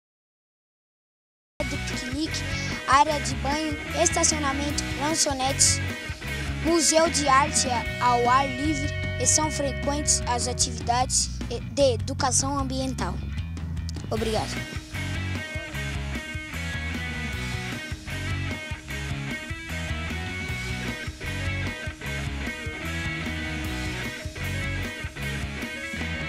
do piquenique, área de banho, estacionamento, lanchonetes, museu de arte ao ar livre, e são frequentes as atividades de educação ambiental. Obrigado.